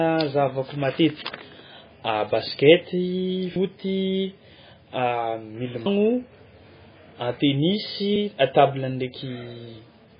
zahavako matetiky: a baskety, foty, milomagno, a tenisy a table ndraiky